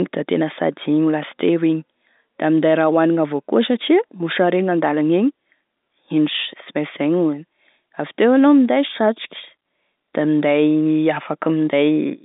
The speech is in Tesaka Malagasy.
da tena sy adigno lasteo igny da minday raha hoanigny avao koa satria mosaregny an-dalana eny ino da sy maintsy izay e hoanigny, avy teo anao minday satroky da minday afaka minday